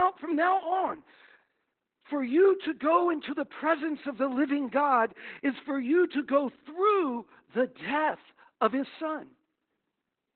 from now on, for you to go into the presence of the living God is for you to go through the death of his son.